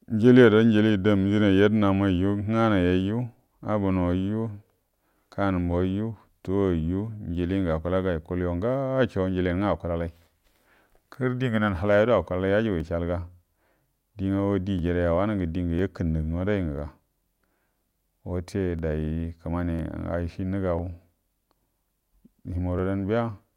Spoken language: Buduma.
Njiliyadan njili dam yadəmayu nganai yaiju ahunoyiju kanumbu wayi ji towoiju ujili ngu okalajai kuluya ngacho njiliyan nga kulalan kurdi ugu nan halagado akulalai ya gugu ishalga dunago di jireya wanungu di umgu yakunnugu mudai nguga wata dai kumani ayishi nugau himoradah biya